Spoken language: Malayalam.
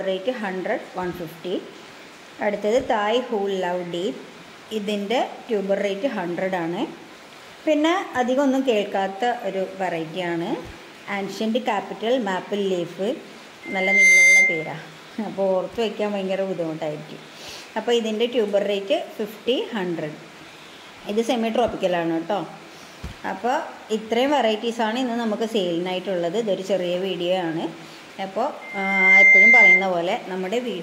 റേറ്റ് ഹൺഡ്രഡ് വൺ ഫിഫ്റ്റി അടുത്തത് തായ് ഹൂൾ ലവ് ഡീപ് ഇതിൻ്റെ ട്യൂബർ റേറ്റ് ഹൺഡ്രഡ് ആണ് പിന്നെ അധികം ഒന്നും കേൾക്കാത്ത ഒരു വെറൈറ്റിയാണ് ആൻഷ്യൻ്റ് ക്യാപിറ്റൽ മാപ്പിൾ ലീഫ് നല്ല നീളമുള്ള പേരാണ് അപ്പോൾ ഓർത്ത് വയ്ക്കാൻ ഭയങ്കര ബുദ്ധിമുട്ടായിരിക്കും അപ്പോൾ ഇതിൻ്റെ ട്യൂബർ റേറ്റ് ഫിഫ്റ്റി ഹൺഡ്രഡ് ഇത് സെമി ട്രോപ്പിക്കലാണ് കേട്ടോ അപ്പോൾ ഇത്രയും വെറൈറ്റീസാണ് ഇന്ന് നമുക്ക് സെയിലിനായിട്ടുള്ളത് ഇതൊരു ചെറിയ വീഡിയോ ആണ് അപ്പോൾ എപ്പോഴും പറയുന്ന പോലെ നമ്മുടെ വീഡിയോ